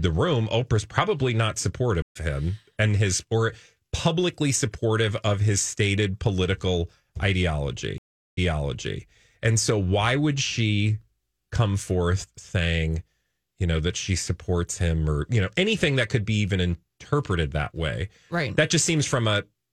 the room, Oprah's probably not supportive him and his or publicly supportive of his stated political ideology. And so why would she come forth saying, you know, that she supports him or, you know, anything that could be even in interpreted that way. Right. That just seems from a